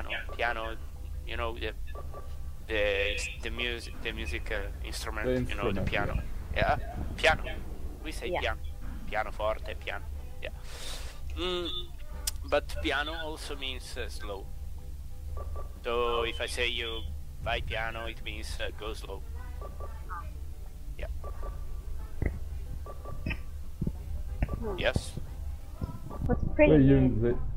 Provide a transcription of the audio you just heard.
piano you know the the the music the uh, musical instrument, the instrument, you know the piano yeah, yeah. piano we say yeah. piano piano forte piano yeah mm, but piano also means uh, slow so if I say you buy piano it means uh, go slow yeah hmm. yes What's pretty Wait, mean? The,